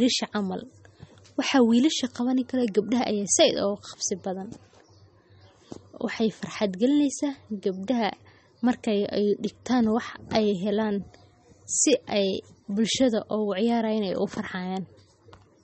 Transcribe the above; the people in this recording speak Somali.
wilasha caml, waaxa wilasha qabaani karaan gabdaha ayaa said qaabsibadan, waxay farhad gelinisa gebdaha maxka aya digtan wax ay helan si ay bushada ugu ciyarayan aya ufarxayan.